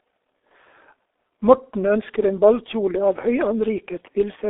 Morten ønsker en ballkjole av høyanriket villsauull.